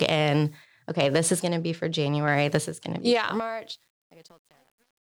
in. Okay, this is going to be for January. This is going to be yeah. for March. Like I told Sara, I really like,